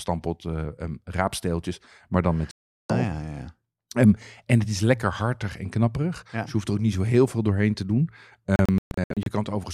stampot ehm, raapsteeltjes, maar dan met Ah, ja, ja. Ehm, en het is lekker hartig en knapperig. Dus je hoeft er ook niet zo heel veel doorheen te doen. Ehm, eh, je kan het overigens